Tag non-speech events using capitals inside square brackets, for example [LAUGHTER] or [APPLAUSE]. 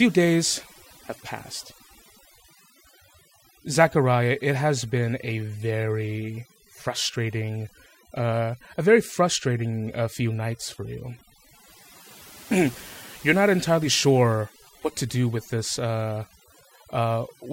few days have passed. Zachariah, it has been a very frustrating, uh, a very frustrating uh, few nights for you. [CLEARS THROAT] You're not entirely sure what to do with this, uh, uh,